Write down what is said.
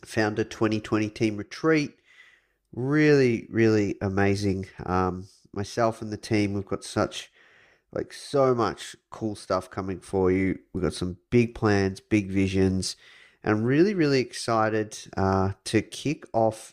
Foundr 2020 team retreat. Really, really amazing. Um, myself and the team, we've got such like so much cool stuff coming for you. We've got some big plans, big visions, and I'm really, really excited uh, to kick off